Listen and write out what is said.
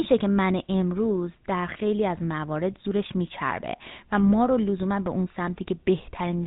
میشه که من امروز در خیلی از موارد زورش میچربه و ما رو لزوما به اون سمتی که بهترین